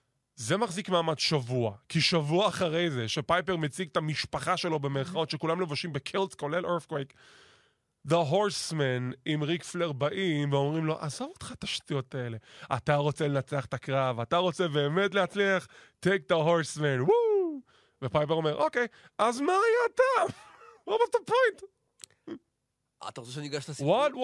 זה מחזיק מעמד שבוע, כי שבוע אחרי זה, שפייפר מציג את המשפחה שלו במרכאות, שכולם לבושים בקילט, כולל אורפקווייק, The Horseman עם ריק פלר באים ואומרים לו, עזוב אותך את השטויות האלה, אתה רוצה לנצח את הקרב, אתה רוצה באמת להצליח, take the Horseman, וואו! ופייפר אומר, אוקיי, אז מה היה אתה? What was the point? אתה רוצה שאני אגש לסיפור? What